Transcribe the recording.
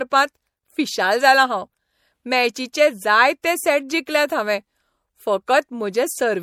करपांत फिशाल जालां हांव. मॅचीचे जायते सॅट जिखल्यात हांवें फकत म्हजे सर्व्हीक